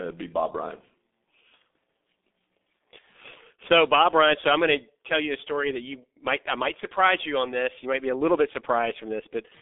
be Bob Ryan. So Bob Ryan, so I'm going to tell you a story that you might I might surprise you on this. You might be a little bit surprised from this, but